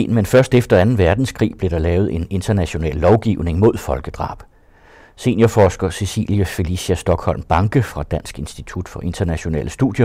men først efter 2. verdenskrig blev der lavet en international lovgivning mod folkedrab. Seniorforsker Cecilie Felicia Stockholm Banke fra Dansk Institut for Internationale Studier